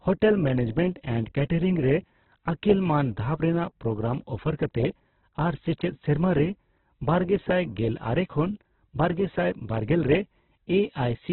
hotel management and catering ᱨᱮ ᱟᱹᱠᱤᱞ ᱢᱟᱱ ᱫᱷᱟᱯ ᱨᱮᱱᱟᱜ ᱯᱨᱳᱜᱨᱟᱢ ᱚᱯᱷᱟᱨ ᱠᱟᱛᱮ ᱟᱨ ᱥᱮᱪᱮᱫ ᱥᱮᱨᱢᱟᱨᱮ ᱵᱟᱨᱜᱮᱥᱟᱭ ᱜᱮᱞ ᱟᱨᱮ ᱠᱷᱚᱱ ᱵᱟᱨᱜᱮᱥᱟᱭ ᱵᱟᱨᱜᱮᱞ ᱨᱮ ᱮ ᱟᱭ ᱥᱤ